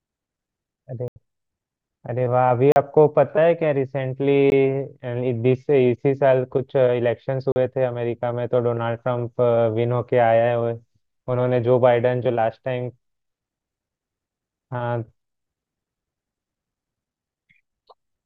अरे अरे वाह अभी आपको पता है क्या रिसेंटली बीस से इसी साल कुछ इलेक्शंस हुए थे अमेरिका में तो डोनाल्ड ट्रंप विन होके आया है वो- उन्होंने जो बाइडन जो लास्ट टाइम हाँ